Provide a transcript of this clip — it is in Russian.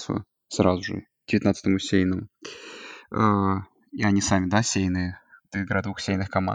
сразу же, 19-му сейному. А, и они сами, да, сейны, игра двух сейных команд.